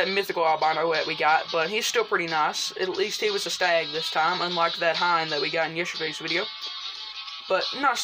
that mythical albino that we got, but he's still pretty nice. At least he was a stag this time, unlike that hind that we got in yesterday's video. But nice